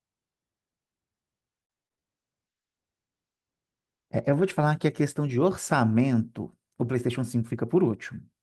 É, eu vou te falar que a questão de orçamento, o PlayStation 5 fica por último.